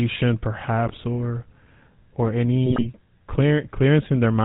perhaps, or or any clear, clearance in their